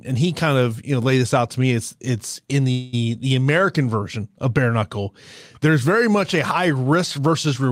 and he kind of you know laid this out to me. It's it's in the the American version of bare knuckle. There's very much a high risk versus